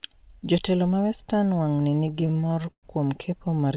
jotelo ma western wang`ni nigi mor kuom kepo mar